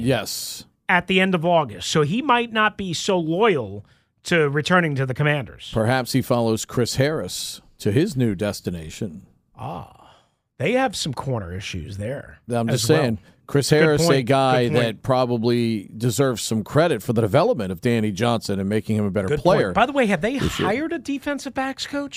Yes. At the end of August, so he might not be so loyal to returning to the Commanders. Perhaps he follows Chris Harris to his new destination. Ah they have some corner issues there. I'm just saying, well. Chris Harris, a guy that probably deserves some credit for the development of Danny Johnson and making him a better Good player. Point. By the way, have they hired year? a defensive backs coach?